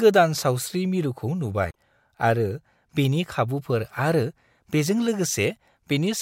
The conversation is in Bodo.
गोदान सावस्रि मिरुखौ नुबाय आरो बेनि खाबुफोर आरो बेजों लोगोसे बेनि